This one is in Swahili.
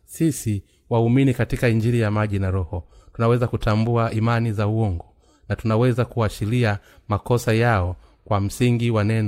sisi waumini katika injili ya maji na roho tunaweza kutambua imani za uongo na tunaweza kuashiria makosa yao kwa msingi wa neno